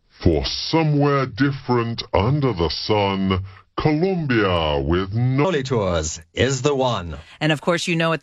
For Somewhere Different Under the Sun, Colombia with Nolitours is the one. And of course, you know at